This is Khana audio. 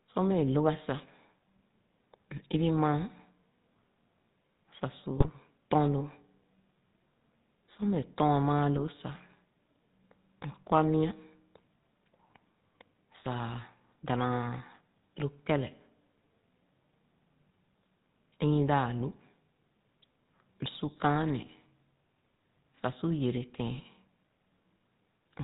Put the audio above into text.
Sor meh lōga sah m’ibi maa sah su lɔ̄n lōō. Sor māā tɔn maa loo sah, m’kura mia sah dana lō kɛrɛ inghi daa-lu sah m’su kāāni sah su yerekēn,